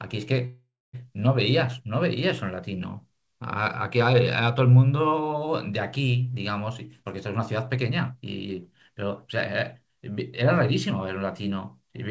aquí es que no veías, no veías un latino. A- Aquí a, a todo el mundo de aquí, digamos, y- porque esto es una ciudad pequeña, y, pero o sea, era, era rarísimo ver un latino. Si